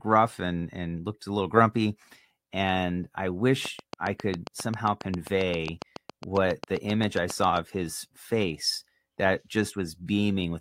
gruff and and looked a little grumpy and i wish i could somehow convey what the image i saw of his face that just was beaming with